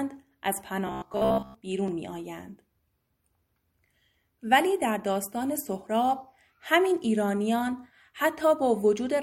از پناهگاه بیرون می آیند. ولی در داستان سهراب همین ایرانیان حتی با وجود